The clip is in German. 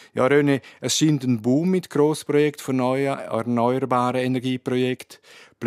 Ja, René, es scheint ein Boom mit Grossprojekten von neuen erneuerbaren Energieprojekten.